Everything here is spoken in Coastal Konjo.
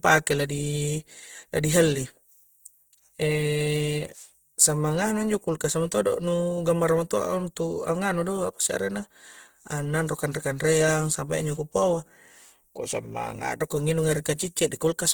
pake' ladi' helli' e' samang nganu injo' kulkasa mo'todo nu' gammara metto'a untuk angnganu' do, apa isse' arengna, a' nandro kanre-kanreang' samang injo' kupauang ko sammang' a'ra ko nginung airb kacicci' di kulkasa